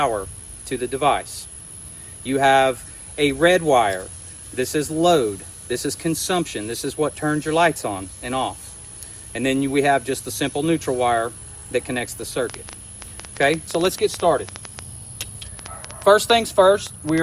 power to the device. You have a red wire. This is load. This is consumption. This is what turns your lights on and off. And then we have just the simple neutral wire that connects the circuit. Okay, so let's get started. First things first, we